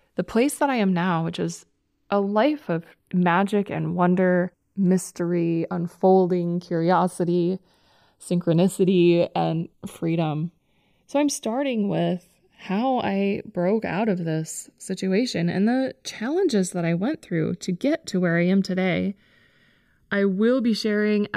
the place that I am now, which is a life of magic and wonder, mystery, unfolding, curiosity, synchronicity, and freedom. So I'm starting with how I broke out of this situation and the challenges that I went through to get to where I am today. I will be sharing